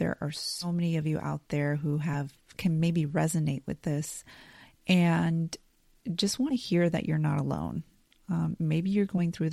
there are so many of you out there who have can maybe resonate with this and just want to hear that you're not alone. Um, maybe you're going through